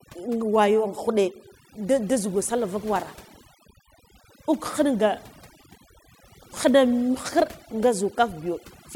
wayo nkuɗe nda nɗe zugro sallah vuk warah uk klinga klina mit klileral nga zu kaf biyo